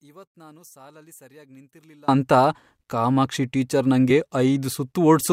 ಇವತ್ತ್ ನಾನು ಸಾಲಲ್ಲಿ ಸರ್ಯಾಗ್ ನಿಂತಿರ್ಲಿಲ್ಲ ಅಂತ ಕಾಮಾಕ್ಷಿ ಟೀಚರ್ ನಂಗೆ ಐದ್ ಸುತ್ತ್ ಓಡ್ಸುದ್ರು.